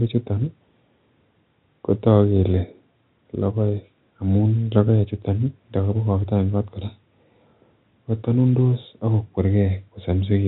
chuton kotogu kele logoek amun logoek chuton ndo kokibokokto en kot koraa katanuntos ak kokwerge kosomisekitun